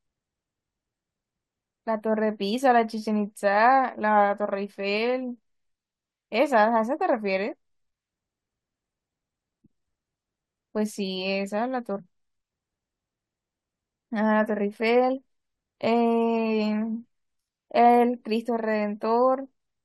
la Torre de Pisa, la Chichen Itza, la Torre Eiffel. ¿Esas? ¿A esas te refieres? Pues sí, esa, la Torre, ajá, la Torre Eiffel. eh, el Cristo Redentor.